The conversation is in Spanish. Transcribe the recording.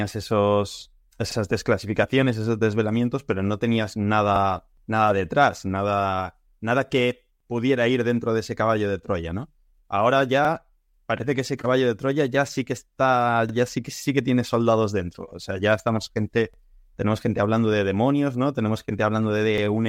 esos, esas desclasificaciones, esos desvelamientos, pero no tenías nada, nada detrás, nada, nada que pudiera ir dentro de ese caballo de Troya, ¿no? Ahora ya parece que ese caballo de Troya ya sí que está, ya sí que sí que tiene soldados dentro. O sea, ya estamos gente tenemos gente hablando de demonios, ¿no? Tenemos gente hablando de, un